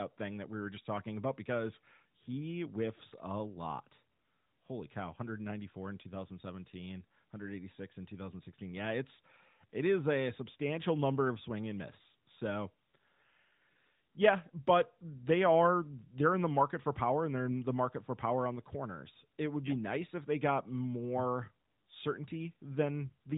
thing that we were just talking about because he whiffs a lot holy cow 194 in 2017 186 in 2016 yeah it's it is a substantial number of swing and miss so yeah but they are they're in the market for power and they're in the market for power on the corners it would be nice if they got more certainty than